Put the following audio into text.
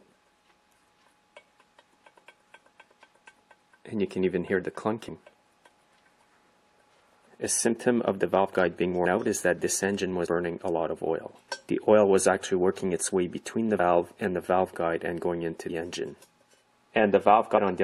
And you can even hear the clunking. A symptom of the valve guide being worn out is that this engine was burning a lot of oil. The oil was actually working its way between the valve and the valve guide and going into the engine. And the valve guide on the